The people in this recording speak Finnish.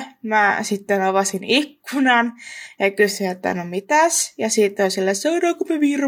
Mä sitten avasin ikkunan ja kysyin, että no mitäs? Ja siitä on sillä, saadaanko me